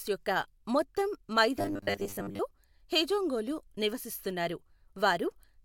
యొక్క మొత్తం మైదాన ప్రదేశంలో హేజోంగులు నివసిస్తున్నారు, వారు